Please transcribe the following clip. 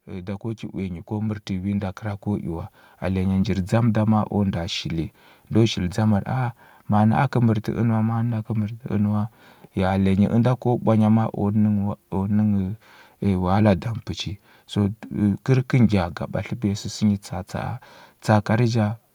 ə da ki uya nyi ko mərtə wi nda kəra kəo i wa. Alenya njir ndzam da maa o nda shili, ndo shili dzamar a a manə a kə mərtə ənə wa? Manə nakə mərtə ənə wa? Ya alenyi ənda ko ɓwanya ma a u nə nghə u nə nghə ə wahala dam pəchi, so kər kə ngya ga ɓatləbiya səsə nyi tsa atsa a. tsaakari ja,